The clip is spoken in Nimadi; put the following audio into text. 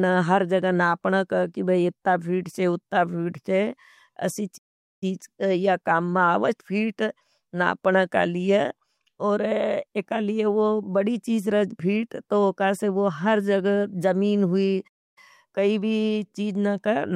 हर जगह नापना का भाई इत्ता फीट से उत्त फीट से इसी चीज से या काम मा अवत। फीट नापना के लिए और एखा लिए बड़ी चीज रहेज फ़िट तो ओखा से व हर जगह ज़मीन हुई कई भी चीज का